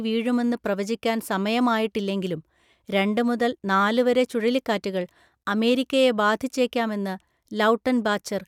വീഴുമെന്ന് പ്രവചിക്കാൻ സമയമായിട്ടില്ലെങ്കിലും, രണ്ട് മുതൽ നാല് വരെ ചുഴലിക്കാറ്റുകൾ അമേരിക്കയെ ബാധിച്ചേക്കാമെന്ന് ലൗട്ടൻബാച്ചർ